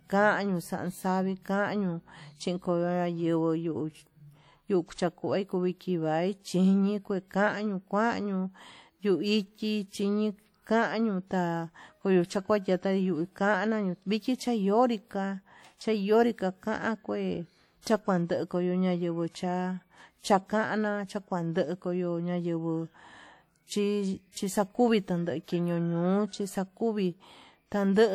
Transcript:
kañuu xanxavi nanaño chinkoyo nayenguó, yuu yuchakai chaviki maichi iñi kue kañuu kuan ñuu yuu ichi chí ñikañu ta'a kuachakañata yuu kanu viki chayonri ka'a chañonri kuan kua ke'e chakañonri, cha chakana chakuan ndoyi yuu ñayeguo chi chankuvi kiñoñuchix xakuvi tande